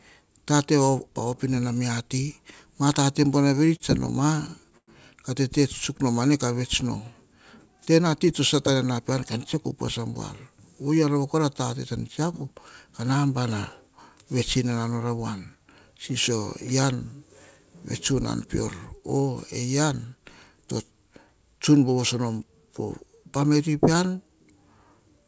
tate pa op inana ati. Ma tate buar veni tsan noma ka tate pa op inana ati. Ma tate buar veni tsan noma, ka tete tsuk nom ane ka vevets nom. Tena ti to sata ene pean, tsiako upas abuar. Oyia rova kora tate tsan tsiako, ka nabana vets inana nor avoan. Sisio ean ve tsunan peor'o, ean to tsun vovoso nom po family pean,